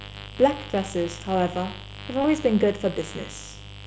black dresses however have always been good for business